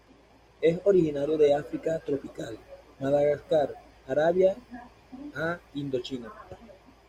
Es originario de África tropical, Madagascar, Arabia a Indochina.